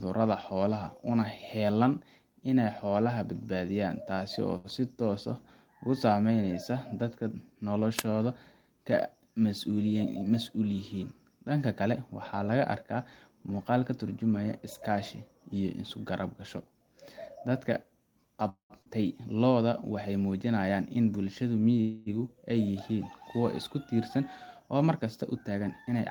cudurrada xoolaha, una heellan in ay xoolaha badbaadiyaan, taasoo si toos ah u saameysa nolosha dadka ay xooluhu ka mas’uulka yihiin. Dhanka kale, waxaan arkaa muuqaal ka turjumaya is-kaashi iyo isu-garabsasho. Dadka qabtay lo’da waxay muujinayaan in bulshada miyigu ay yihiin kuwo isku tiirsan oo markasta u taagan inay is